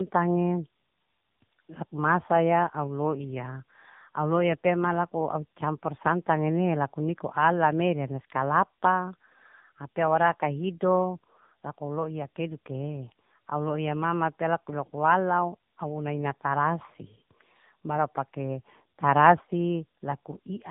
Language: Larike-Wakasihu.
santage aku samaya au loiya. au loiya pe ema lako au campur santange peene laku niko alame rea nasi kalapa ape ora kahidu lako lou iya kedukee au loiya mama pe laku loku iya alao au neina tarasi bara upake tarasi laku